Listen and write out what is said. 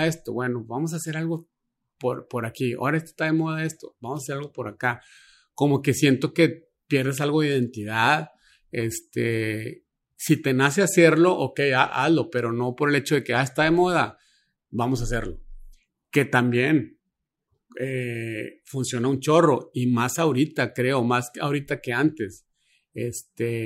esto. Bueno, vamos a hacer algo por, por aquí. Ahora está de moda esto. Vamos a hacer algo por acá. Como que siento que pierdes algo de identidad. Este, si te nace hacerlo, ok, hazlo, pero no por el hecho de que, ah, está de moda. Vamos a hacerlo. Que también eh, funciona un chorro y más ahorita, creo, más ahorita que antes. Este,